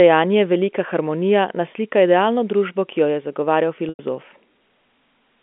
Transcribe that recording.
dejanje, Velika harmonija, naslika idealno družbo, ki jo je zagovarjal filozof.